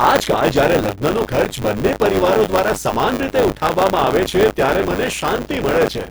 આજકાલ જ્યારે લગ્નનો ખર્ચ બંને પરિવારો દ્વારા સમાન રીતે ઉઠાવવામાં આવે છે, ત્યારે મને શાંતિ મળે છે.